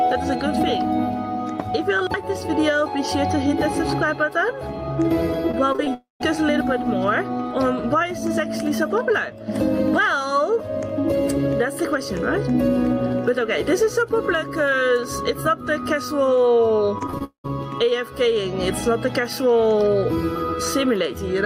that is a good thing. If you like this video, be sure to hit that subscribe button while we discuss a little bit more on why is this actually so popular. Well, that's the question, right? But okay, this is so popular because it's not the casual AFKing, it's not the casual simulator, you